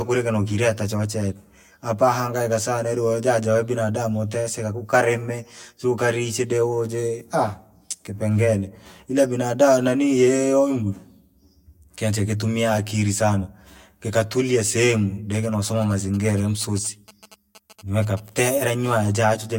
chakura ikireta choochene, hapa hangaika sana heri jaa–jabiaadamu uteseke ukarime. Siukarishe de uje kipengele, ila binadamu nanii yeye imbwi, kenche kitumia akiri sana, kikatulia sehemu, de kinosoma mazingira ya msosi. Vika tee ere nyoya jachwe